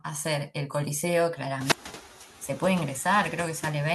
hacer el Coliseo, claramente. Se puede ingresar, creo que sale